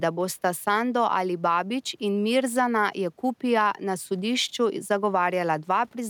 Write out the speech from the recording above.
da bosta Sando Alibabić in Mirzana Jakupija na sodišču zagovarjala dva